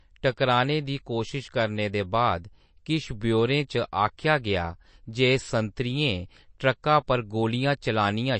टकराने दी कोशश करने दे बाद, किश ब्यौरें च आखेआ गेआ जे संतरियें ट्रक्का पर गोलियां चलानियां